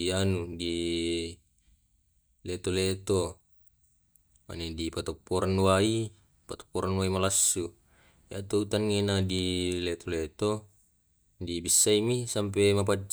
leto-leto. nappa dipatopporeng wae manassu. nainappa dibissaini sangkenna mapaccing